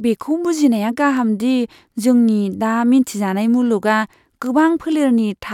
बेखौ बुजिनाया गाहाम दि जोंनि दा मिथिजानाय मुलुगआ गोबां फोलेरनि